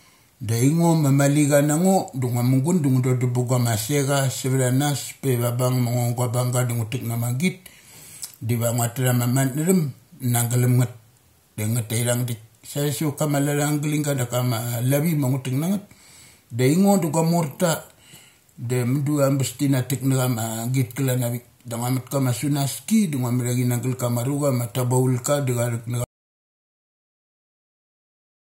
Da aingo ma malichanango do ngua mugun do ngo dodum ba guma secha secthanas peva bung amngo gua bung ga ngu tek nama git diva nguat kaam matnathum na glum ngeth da ngeth taithungdik. Save sa vat kama alat ang glingga da kama ma ngu tek na ngeth da aingo da guamorta da mudu abes tina tekacha ma git kalanavik. Da ngu mut kama sunaski da ngu mahachi na gal kama rucha ma tabaulka da cha thek na